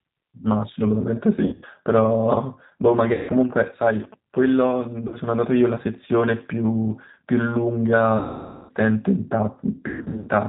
Ma assolutamente sì, però boh, magari comunque, sai, quello dove sono andato io è la sezione più, più lunga esistente, intatta, più o meno intatta.